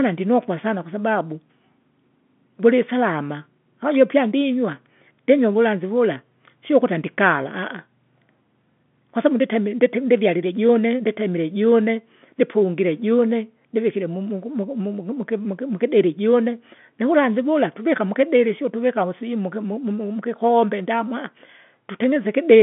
ndinokwa sana kwasababu, vulisalama, kwahiyo pya ndinywa ndinywa uvulanzi vula vula, sio ukuta andikala, kwasabu nditemie ndite ndivyalile june nditemire june, ndipungire june, ndivikire mu- muku- muku- muku- muki- mukideli june nuvulanzi vula, tuvika mukidilisi utuvika vusi muki- mu- mu- mukikombe ndamwa, tutengeneze ikidele